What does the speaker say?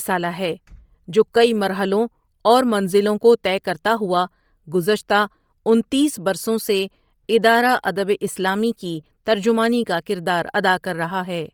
رسالہ ہے، جو کئی مرحلوں اور منزلوں کو طے کرتا ہوا گزشتہ انتیس ؍برسوں سے ادارہ ادب اسلامی کی ترجمانی کا کردار ادا کررہا ہے ۔